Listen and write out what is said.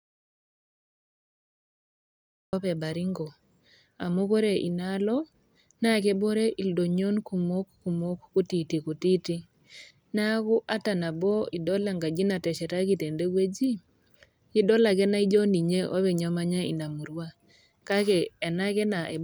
enkop e Baringo, amu ore inaalo naa kebore ildonyon kumok, kumok, kutiti kutiiti, neaku ata nabo idol enkaji nateshetaki tende wueji, idol ake nijo ninye openy namanya Ina murua, kake enaake nabore